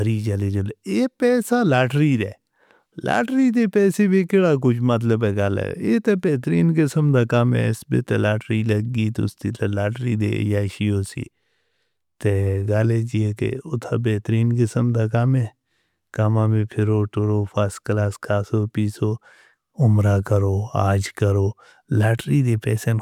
ماری جلے، جلے پیسہ لاٹری لاٹری ریپیئر سی او سی تیجا جی کے اُدھر بہترین کے سندرج میں کاما میں پھر تو فرسٹ کلاس کا شوپیس ہو۔ عمرہ کرو، آج کرو لاٹری دے پیشنٹ